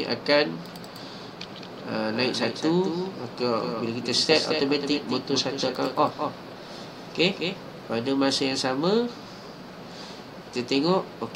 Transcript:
akan uh, naik satu. Okay. Bila kita set automatic, motor satu akan off. Okay. Pada masa yang sama, kita tengok.